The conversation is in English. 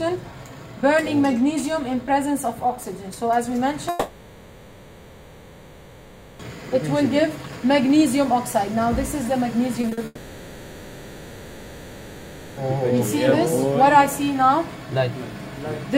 burning magnesium in presence of oxygen. So as we mentioned, It will give magnesium oxide. Now this is the magnesium ribbon. oh. you see this? What I see now? Light.